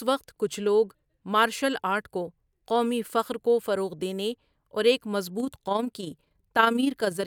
وقت، کچھ لوگ مارشل آرٹ کو قومی فخر کو فروغ دینے اور ایک مضبوط قوم کی تعمیر کا